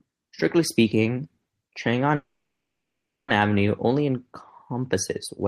Strictly speaking, Chang'an Avenue only encompasses